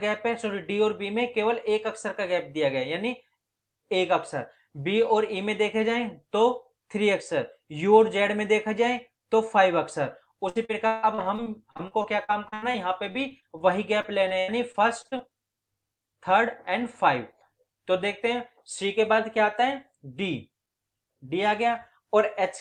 gap है sorry D और B में केवल एक अक्षर का गैप दिया गया यानी एक अक्षर बी और ई e में देखे जाए तो थ्री अक्षर यू और जेड में देखा जाए तो फाइव अक्षर उसी प्रकार अब हम हमको क्या काम करना है यहाँ पे भी वही गैप लेना यानी फर्स्ट थर्ड एंड फाइव तो देखते हैं सी के बाद क्या आता है डी डी आ गया और एच